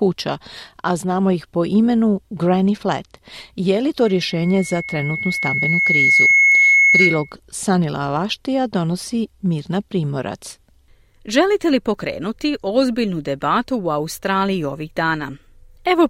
kuća, a znamo ih po imenu Granny Flat. Je li to rješenje za trenutnu stambenu krizu? Prilog Sanila avaštija donosi Mirna Primorac. Želite li pokrenuti ozbiljnu debatu u Australiji ovih dana? Evo